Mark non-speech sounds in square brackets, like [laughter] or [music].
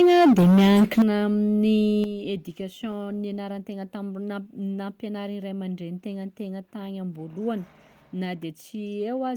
de miankina amin'ny [hesitation] education nianaran-tegna tami mbol- nam- nampenariny ray amandreny an-tegna tegna tagny am-bôlohany na de tsy eo